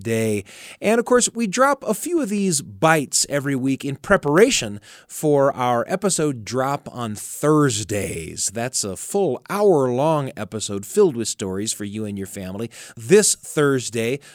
today. And of course, we drop a few of these bites every week in preparation for our episode drop on Thursdays. That's a full hour long episode filled with stories for you and your family. This Thursday,